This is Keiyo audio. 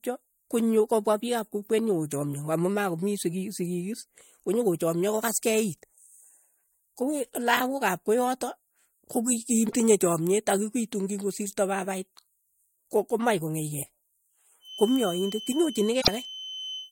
konyo kopwa piik ap kokwet nyo ko chamyo, amu makomii sikiik sikiik is, konyokochomyo kokaskei iit, kowe lakok ap koyatok, ko ki- kitinyei chamyet akipitu king'osirto papait, ko- komach kong'ech kei, ko mii aiendet, kinyochini akai,